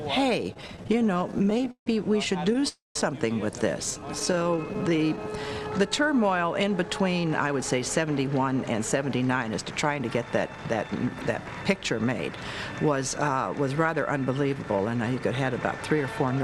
hey, you know, maybe we should do something with this. So the the turmoil in between, I would say, 71 and 79, as to trying to get that that that picture made, was uh, was rather unbelievable. And I had about three or four